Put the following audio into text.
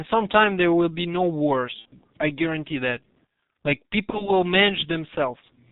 some time there will be no wars. I guarantee that. Like people will manage themselves.